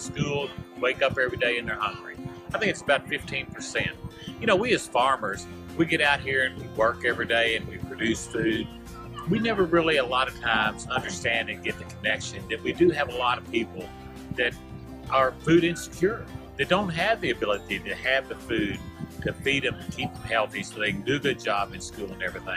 school, wake up every day and they're hungry. I think it's about 15%. You know, we as farmers, we get out here and we work every day and we produce food. We never really a lot of times understand and get the connection that we do have a lot of people that are food insecure, that don't have the ability to have the food to feed them and keep them healthy so they can do a good job in school and everything.